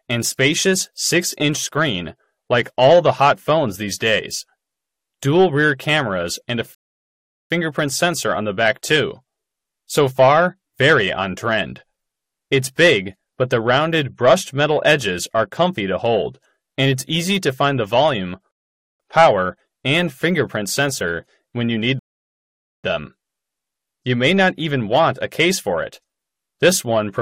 and spacious 6 inch screen like all the hot phones these days. Dual rear cameras and a fingerprint sensor on the back, too. So far, very on trend. It's big, but the rounded brushed metal edges are comfy to hold, and it's easy to find the volume, power, and fingerprint sensor when you need them. You may not even want a case for it. This one